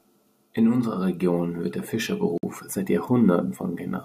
In unserer Region wird der Fischerberuf seit Jahrhunderten von